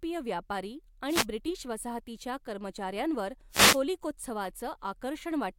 व्यापारी आणि ब्रिटिश वसाहतीच्या कर्मचाऱ्यांवर होलिकोत्सवाचं आकर्षण वाटलं.